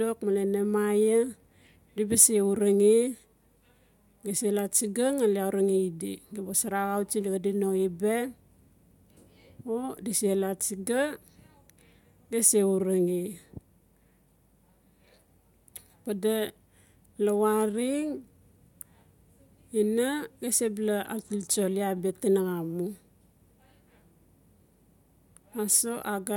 mela nehemiah di ga se unoreng do osara axu ge xadi no eiba padi lawareng padi lawareng lna iaa sabula atilsoli abia tena xa mu aso a